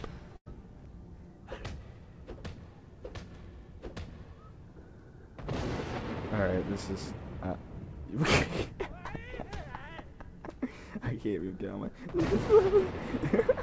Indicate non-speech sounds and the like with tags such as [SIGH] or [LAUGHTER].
Alright, this is... Uh, [LAUGHS] I can't move down my...